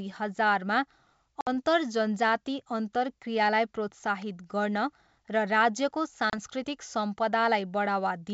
हजारमा अन्तरजनजाति अन्तर्क्रियालाई प्रोत्साहित गर्न र राज्यको सांस्कृतिक सम्पदालाई बढावा